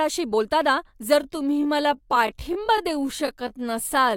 बोलताना जर तुम्ही मला पाठिंबा देऊ शकत नसाल,